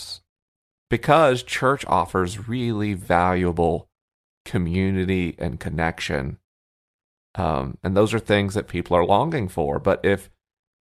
because church offers really valuable community and connection. Um, and those are things that people are longing for. But if